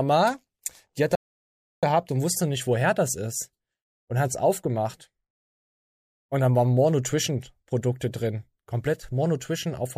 Ma. Die hatte gehabt und wusste nicht, woher das ist. Und hat's aufgemacht. Und dann war More Nutrition Produkte drin. Komplett Monotrition auf